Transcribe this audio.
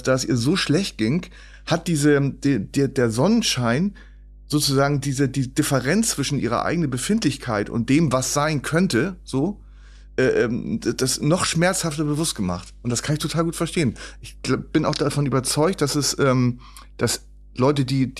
dass ihr so schlecht ging, hat diese, der, der, der Sonnenschein sozusagen diese, die Differenz zwischen ihrer eigenen Befindlichkeit und dem, was sein könnte, so, äh, ähm, das noch schmerzhafter bewusst gemacht. Und das kann ich total gut verstehen. Ich glaub, bin auch davon überzeugt, dass es, ähm, dass Leute, die,